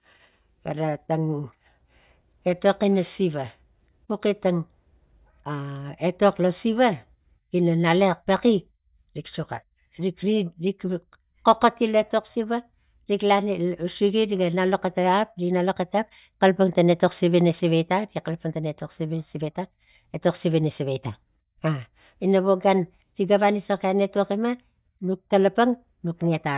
gara tang etok ina siva puxi tang a etok lo siva ina ngalaxex paxik rik suxa rik- rik- rik xokoti lo etok siva rik nang lo xetaap nang lo exta ap rik xalapang pana etok siva ina siva tnag etok siva ina siva tang ah ina vo gan ri gavari so kain etok gime nuk xalapang muk nget